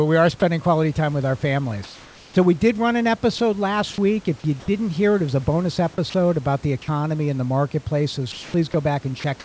we are spending quality time with our families. So we did run an episode last week. If you didn't hear it, it was a bonus episode about the economy and the marketplace. So please go back and check